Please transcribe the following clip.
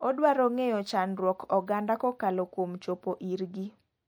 Odwaro ng'eyo chandruok oganda kokalo kuom chopo ir gi.